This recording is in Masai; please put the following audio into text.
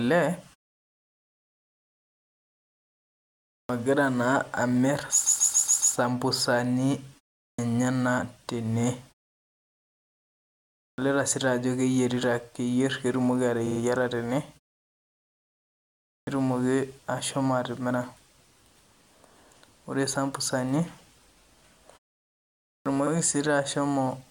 olee ogira naa amirr sambusani enyena tene. Adolita sii taa ajo keyierita, keyierr ketumoki ateyiera tene petumoki ashomo atimira. Ore sambusani etumoki sii taa ashomo